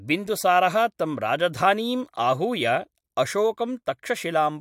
बिन्दुसारः तं राजधानीम् आहूय, अशोकं तक्षशिलां